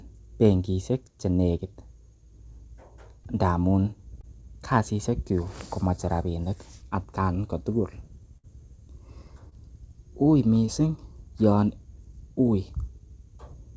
benkishek che negit ndamun kasishekyuk komoche rabinik atkan ko tugul. Uiy mising yon uiy